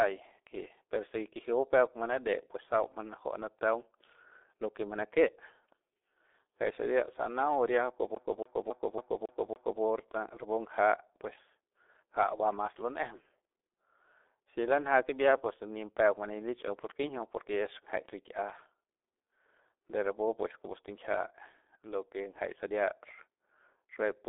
per se kijiu peuk manade pues sau manaju'u nataung lo ke manake jai saria zanahoria kupurta rapu ngja pues ngja ba mas lun'ejem si lanja kibia pus nipeuk mani linchiu ¿por kinjiu? Porke es ngajaik rik'ia de rapu pues kupu stinjia lo ke ngjaik saria